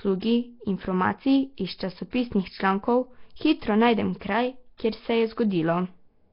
zaslugi informacij iz časopisnih člankov hitro najdem kraj, kjer se je zgodilo.